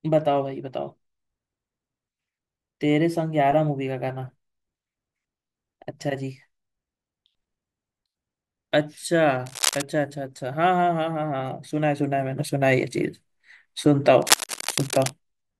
बताओ भाई बताओ तेरे संग यारा मूवी का गाना अच्छा जी अच्छा अच्छा अच्छा अच्छा हाँ हाँ हाँ हाँ हाँ सुना है सुना है मैंने सुना है ये चीज सुनता हूँ सुनता हूँ